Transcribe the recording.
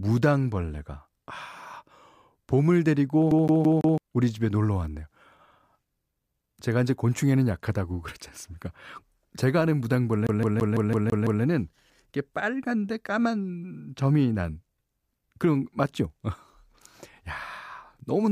무당벌레가 아, 봄을 데리고 우리 집에 놀러 왔네요. 제가 이제 곤충에는 약하다고 그랬지 않습니까? 제가 아는 무당벌레는 이게 빨간데 까만 점이 난 그런 맞죠? 야 너무